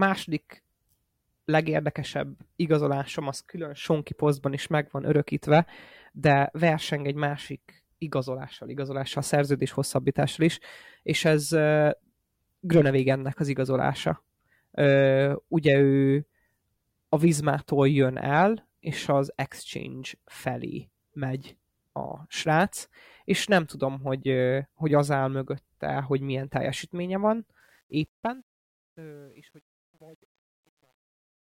második legérdekesebb igazolásom az külön Sonki posztban is megvan örökítve, de verseng egy másik igazolással, igazolással, szerződés hosszabbítással is, és ez uh, Grönevégennek az igazolása. Uh, ugye ő a Vizmától jön el, és az Exchange felé megy a srác, és nem tudom, hogy, hogy az áll mögötte, hogy milyen teljesítménye van éppen, és hogy vagy egy marketing